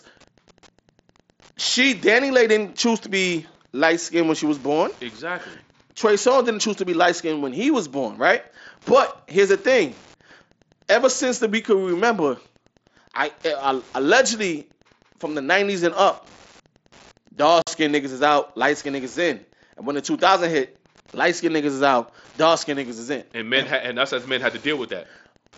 she DaniLeigh didn't choose to be light skinned when she was born. Exactly. Trey Songz didn't choose to be light skinned when he was born, right? But here's the thing: ever since that we could remember, I, I eh, allegedly from the '90s and up, dark skinned niggas is out, light skinned niggas in, and when the 2000 hit, light skinned niggas is out, dark skinned niggas is in, and men ha- and us as men had to deal with that.